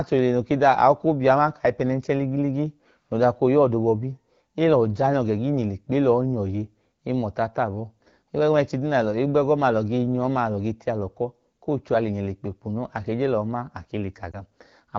achẹ ohile noo wẹ aokobiya awọ aman ka ayipẹnẹnchẹ ligiligi noo daka ooya uwọ ọda obọbi, e lẹ uwọ ja nyọ ga ẹga iyi inyilekpe, e le ọọ nya uwọ iye, e ma uwọ ta tajẹ abọọ. Ohigbu ẹgọma ẹchi duu nẹ, ohigbu ẹgọma ẹchi duu nẹ alọ ge nyọ ọma, alọ get u iyalọ ukọ, kocho, a lẹ inyilekpe nya um ie noo, a ke jen lọọ ma, a ke le ka gam. A